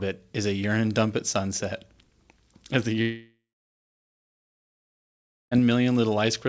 orbit is a urine dump at sunset. As the urine 10 million little ice